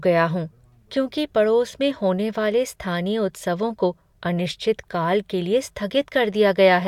गया हूँ क्योंकि पड़ोस में होने वाले स्थानीय उत्सवों को अनिश्चित काल के लिए स्थगित कर दिया गया